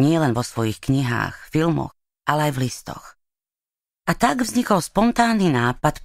nielen vo svojich knihách, filmoch, ale aj v listoch. A tak vznikol spontánny nápad